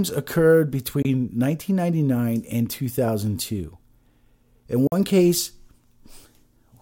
occurred between 1999 and 2002. In one case,